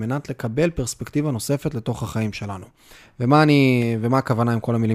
מנת לקבל פרספקטיבה נוספת לתוך החיים שלנו. ומה, אני, ומה הכוונה עם כל המילים